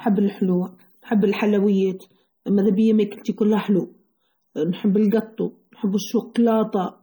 نحب الحلوة نحب الحلويات ماذا بيا ما يكلتي كلها حلو نحب الجاتو نحب الشوكولاتة